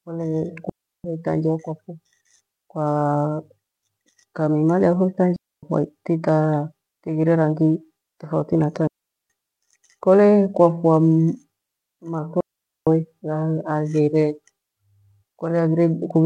kole thoritanjewa ukamimalia thoritanjeva kwafua iti tighire rangi tofauti na tanjewa kole kwafua mathori marweghaya haghire kole haghire